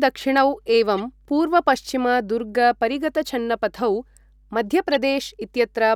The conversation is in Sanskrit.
दक्षिणौ एवं पूर्व पश्चिम दुर्गपरिगतछन्नपथौ मध्यप्रदेश् इत्यत्र